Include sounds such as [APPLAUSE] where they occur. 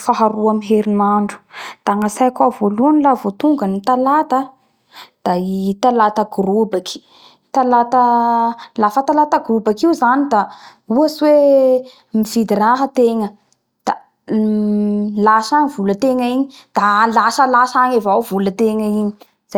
faharoa amy herinandro da gnatsaiko ao voalohany la vo tonga ny talata a da ny talata gorobaky talata lafa talata gorobaky io zany da ohatsy hoe mividy raha ategna da [HESITATION] uhm da lasa lasa agny volategna igny da lasa lasa agny volategna igny da lasa lasa agny avao volategna i